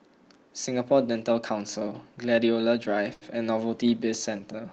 Singapore Dental Council Gladiola Drive and Novelty Bizcentre